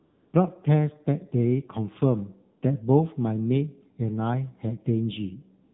blood test that day confirm that both my maid and I had